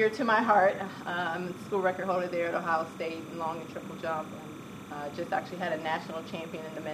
to my heart. I'm um, school record holder there at Ohio State in long and triple jump and uh, just actually had a national champion in the